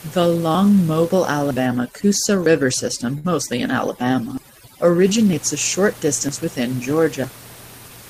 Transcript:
The long Mobile-Alabama-Coosa River system, mostly in Alabama, originates a short distance within Georgia.